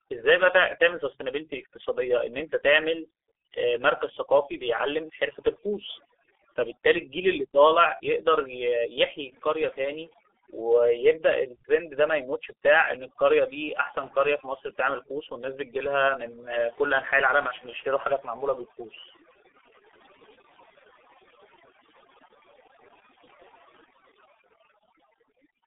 ازاي بقى تع- تعمل سستينابيلتي اقتصاديه ان انت تعمل آه، مركز ثقافي بيعلم حرفه الخوص فبالتالي الجيل اللي طالع يقدر ي- يحيي القريه تاني ويبدا الترند ده ما يموتش بتاع ان القريه دي احسن قريه في مصر بتعمل خوص والناس بتجيلها من آه، كل انحاء العالم عشان يشتروا حاجات معموله بالخوص